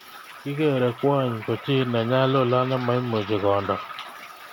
Kikerei kwony ko chi nenyalulat nemoimuchi kondo